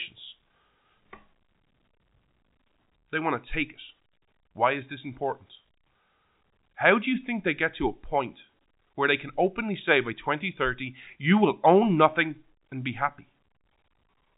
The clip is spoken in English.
They want to take it. Why is this important? How do you think they get to a point where they can openly say by 2030, you will own nothing and be happy?